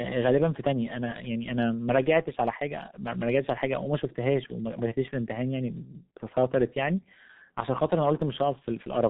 يعني غالبا في تانية انا يعني انا ما راجعتش على حاجه ما ما راجعتش على حاجه وما شفتهاش وما ما جاتليش في الامتحان يعني تسيطرت يعني عشان خاطر انا قلت مش هقف في, في القرف